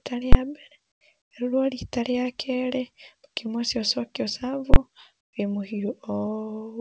rita ria mbere ũgarũrwo rita ria kerĩ mũkimo ũcio ũcoke ũ serve wo wĩ muhiu